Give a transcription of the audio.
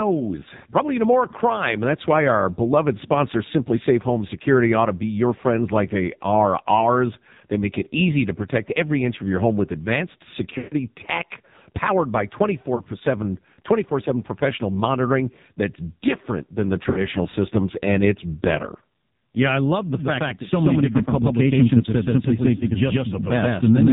knows. Probably to more crime. That's why our beloved sponsor, SimpliSafe Home Security, ought to be your friends like they are ours. They make it easy to protect every inch of your home with advanced security tech powered by 24 7 professional monitoring that's different than the traditional systems, and it's better. Yeah, I love the fact that so many different publications have said SimpliSafe is just the best. And then